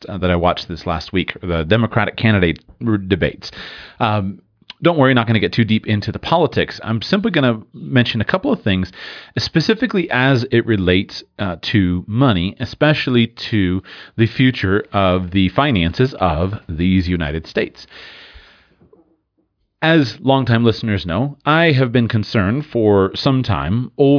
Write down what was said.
uh, that I watched this last week, the Democratic candidate debates. Um, don't worry, not going to get too deep into the politics. I'm simply going to mention a couple of things, specifically as it relates uh, to money, especially to the future of the finances of these United States. As longtime listeners know, I have been concerned for some time